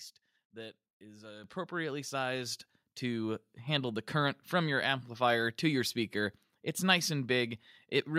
that is appropriately sized to handle the current from your amplifier to your speaker. It's nice and big. It